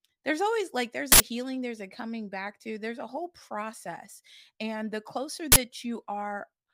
there's always like there's a healing, there's a coming back to, there's a whole process. And the closer that you are